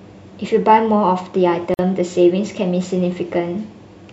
if you buy more of the item the savings can be significant